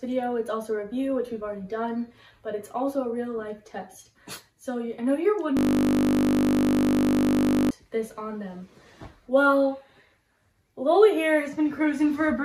video, it's also a review, which we've already done, but it's also a real life test. So I know you're wondering, this on them? Well, Lola here has been cruising for a